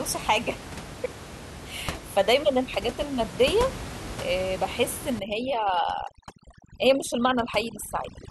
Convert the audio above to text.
حاجه فدايما الحاجات الماديه آه، بحس ان هي هي مش المعنى الحقيقي للسعاده